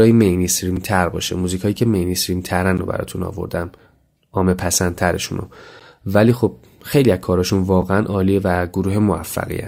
مینیستریم تر باشه هایی که مینیستریم ترن رو براتون آوردم عام پسند رو ولی خب خیلی از کاراشون واقعا عالیه و گروه موفقی